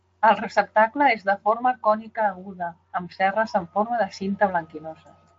El receptacle és de forma cònica aguda, amb cerres amb forma de cinta blanquinoses.